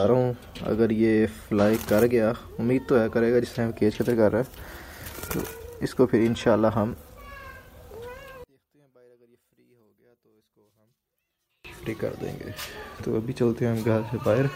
रहा हूँ अगर ये फ्लाई कर गया उम्मीद तो है करेगा जिस टाइम केज के अंदर कर रहा है तो इसको फिर इन हम देखते हैं बाहर अगर ये फ्री हो गया तो इसको हम फ्री कर देंगे तो अभी चलते हैं हम घर से बाहर